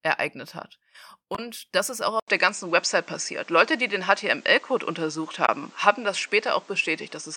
ereignet hat. Und das ist auch auf der ganzen Website passiert. Leute, die den HTML-Code untersucht haben, haben das später auch bestätigt, dass es